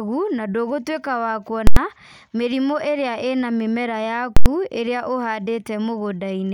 na ndũgũtuĩka wa kuona, mĩrimũ ĩrĩa ĩna mĩmera yaku, ĩrĩa ĩhandĩtwo mũgũnda-inĩ,